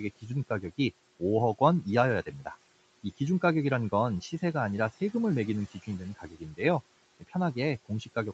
기준 가격이 5억 원 이하여야 됩니다. 이 기준 가격이란 건 시세가 아니라 세금을 매기는 기준이 되는 가격인데요. 편하게 공시 가격과